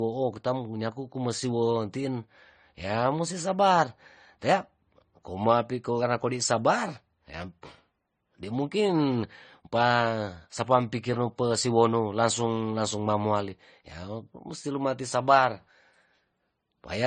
wo'o kitam punyaku masih wo'o tin ya musti sabar tea koma piku' karna kode' sabar yampu de mungkin pa sampa pikir no si wonu langsung langsung mamuale ya musti lumati sabar